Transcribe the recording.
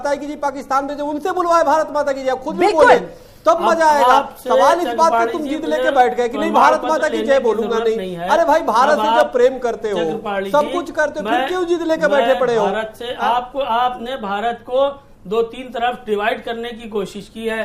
है कि जी पाकिस्तान भेजो उनसे बुलवाए भारत माता की जय खुद भी बोले तब मजा आएगा सवाल इस बात पे तुम जीत लेके बैठ गए कि नहीं भारत माता की जय बोलूंगा नहीं अरे भाई भारत से जब प्रेम करते हो सब कुछ करते हो फिर क्यों जीत लेके बैठे पड़े हो भारत से हाँ? आपको आपने भारत को दो तीन तरफ डिवाइड करने की कोशिश की है